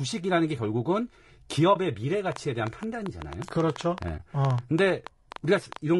주식이라는 게 결국은 기업의 미래 가치에 대한 판단이잖아요. 그렇죠. 네. 어. 근데 우리가 이런